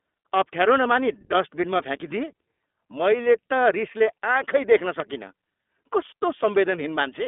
अफ्ठ्यारो नमानी डस्टबिनमा फ्याँकिदिए, मैले त रिसले आँखै देख्न सकिनँ। कस्तो संवेदनहीन मान्छे!